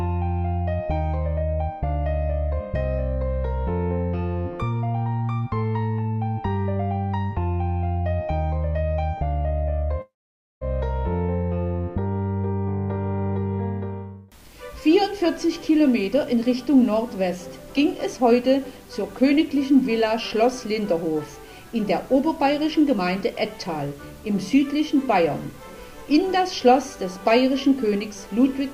45 Kilometer in Richtung Nordwest ging es heute zur königlichen Villa Schloss Linderhof in der oberbayerischen Gemeinde Ettal im südlichen Bayern in das Schloss des bayerischen Königs Ludwig